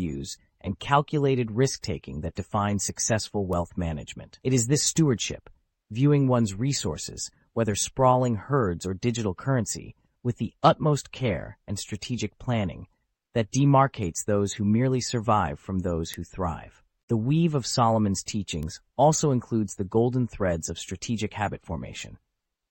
reviews, and calculated risk-taking that define successful wealth management. It is this stewardship, viewing one's resources, whether sprawling herds or digital currency, with the utmost care and strategic planning that demarcates those who merely survive from those who thrive. The weave of Solomon's teachings also includes the golden threads of strategic habit formation.